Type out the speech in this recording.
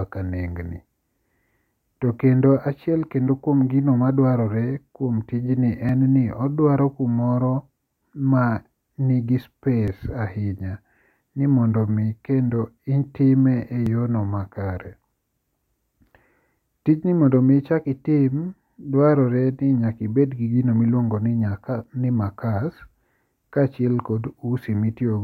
kaka nengni. To kendo achiel kuom gigo madwarre en ni odwaro kumoro ma nigi space ahinya ni mondo mi kendo itime eyorno makare. Tijni mondo ki iichak itim dwarre ni nyaka ibed gi gino miluongo ni makas kaachiel kod usi mitiyo